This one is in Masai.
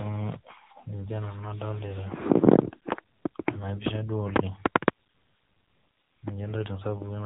ninche nanu adolita tena mpisa duo oleng ninye ntokitin sapuki